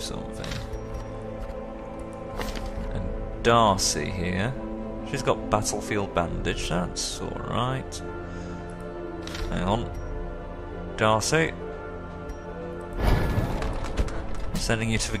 something. And Darcy here. She's got Battlefield Bandage. That's alright. Hang on. Darcy, Sending you to the